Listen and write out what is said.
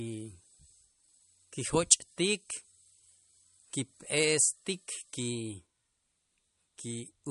kijoch'tik ki estik ki